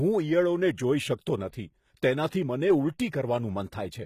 હું ઈયળોને જોઈ શકતો નથી, તેનાથી મને ઊલટી કરવાનું મન થાય છે.